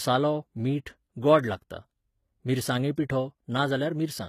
मसालो, मीठ, गॉड लागता. मिरसांगे पिठो, नाजाल्यार मिरसांग